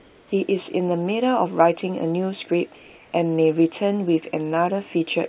he is in the middle of writing A new script and may return with another feature